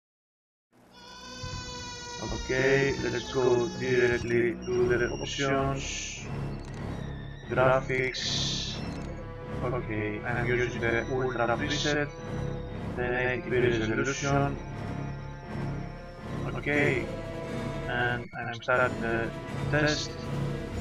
okay let's go directly to the options graphics okay I'm using the ultra preset 1080p resolution okay and I'm starting the test